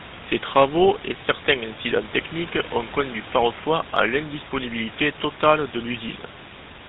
Ces travaux et certains incidents techniques ont conduit parfois à l'indisponibilité totale de l'usine.